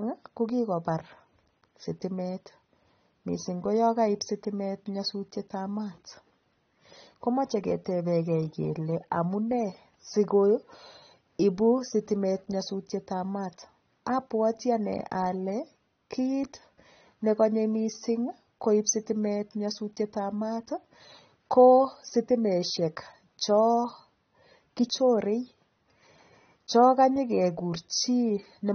ii ko kikobar sitimet mising ko yo koip sitimet nyasutietab maat, komoche ketebekei kele amune sikoibu sitimet nyasutietab maat, abwati ane ale, kiit ne kanye mising koib sitimet nyasutietab maat ii, ko sitimesiek cho kichore, cho kanye kekur chii ne